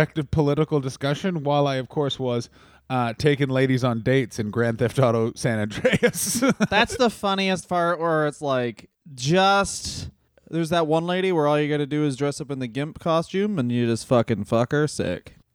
political discussion. While I, of course, was uh, taking ladies on dates in Grand Theft Auto San Andreas. That's the funniest part, where it's like just there's that one lady where all you got to do is dress up in the gimp costume, and you just fucking fuck her sick.